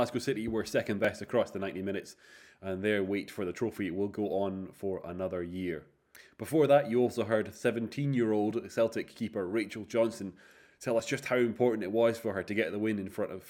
Glasgow City were second best across the 90 minutes, and their wait for the trophy will go on for another year. Before that, you also heard 17 year old Celtic keeper Rachel Johnson tell us just how important it was for her to get the win in front of